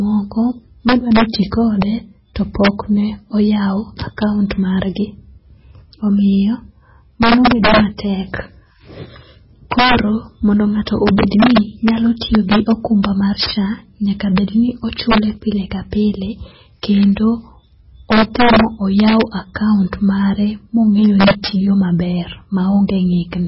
jomoko madwa notikode to pok ne oyaw akaont margi. Omiyo mano bedo matek koro mondo ng'ato obedni nyalo tiyo gokumba mar SHA, nyaka bedni ochule pile ka pile kendo odhi moyaw akaont mare mong'eyo ni tiyo maber maonge ng'ikni.